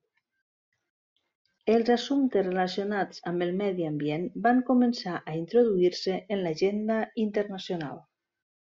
Els assumptes relacionats amb el medi ambient van començar a introduir-se en l'agenda internacional.